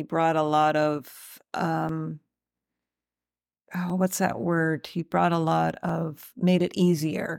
brought a lot of um, oh, what's that word? He brought a lot of made it easier,